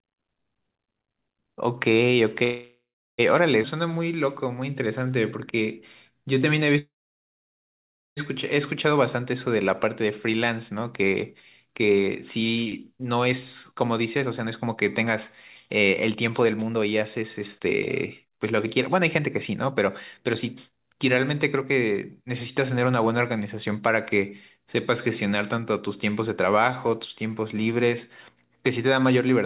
Ok, ok, órale, suena muy loco, muy interesante, porque yo también había escuch- he escuchado bastante eso de la parte de freelance, ¿no? Que, que sí, no es como dices, o sea, no es como que tengas eh, el tiempo del mundo y haces este, pues lo que quieras. Bueno, hay gente que sí, ¿no? Pero, pero sí, que realmente creo que necesitas tener una buena organización para que sepas gestionar tanto tus tiempos de trabajo, tus tiempos libres, que sí te da mayor libertad,